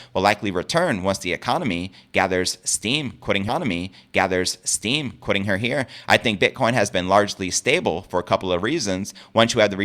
will likely return once the economy gathers steam. Quoting her here, I think Bitcoin has been largely stable for a couple of reasons. Once you have the